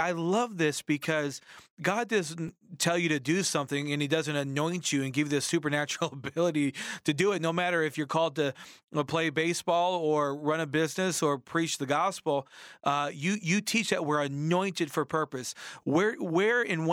I love this because God doesn't tell you to do something and He doesn't anoint you and give you this supernatural ability to do it, no matter if you're called to uh, play baseball or run a business or preach the gospel. Uh, you, you teach that we're anointed for purpose. Where, where and